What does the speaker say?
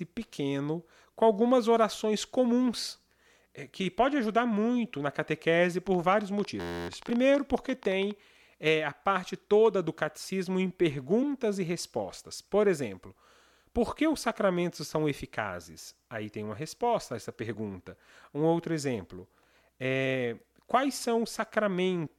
pequeno com algumas orações comuns eh, que pode ajudar muito na catequese por vários motivos. Primeiro, porque tem é, a parte toda do catecismo em perguntas e respostas. Por exemplo, por que os sacramentos são eficazes? Aí tem uma resposta a essa pergunta. Um outro exemplo. É, quais são os sacramentos?